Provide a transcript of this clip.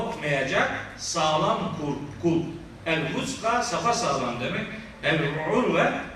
Kopmayacak sağlam kulp. Kul. El vuska safa sağlam demek. El urve